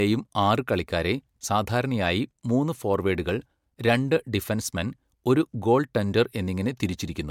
ആറ് കളിക്കാരെ സാധാരണയായി മൂന്ന് ഫോർവേഡുകൾ, രണ്ട് ഡിഫെൻസ്മെൻ, ഒരു ഗോൾ ടെൻഡർ എന്നിങ്ങനെ തിരിച്ചിരിക്കുന്നു.